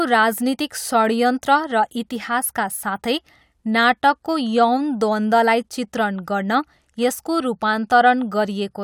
राजनीतिक षडयन्त्र र इतिहासका साथै नाटकको यौन द्वन्द्वलाई चित्रण गर्न यसको रूपान्तरण गरिएको